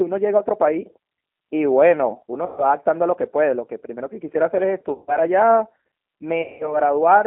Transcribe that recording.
uno llega a otro país Y bueno, uno adaptando a lo que puede. Lo que primero que quisiera hacer es estudiar allá, medio graduarme